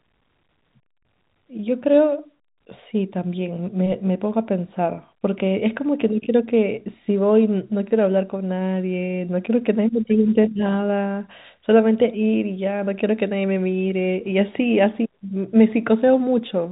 Yo creo, sí, también me, me pongo a pensar, porque es como que no quiero que, si voy, n- no quiero hablar con nadie, no quiero que nadie me pregunte nada, solamente ir y ya, no quiero que nadie me mire, y así, así, m- me psicoseo mucho.